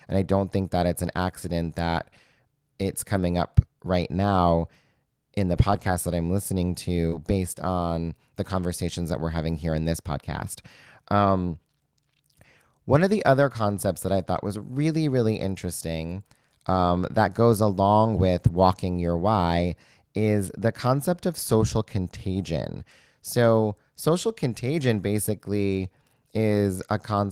and I don't think that it's an accident that it's coming up right now in the podcast that I'm listening to based on the conversations that we're having here in this podcast. Um, one of the other concepts that I thought was really, really interesting um, that goes along with walking your why is the concept of social contagion. So, social contagion basically is a concept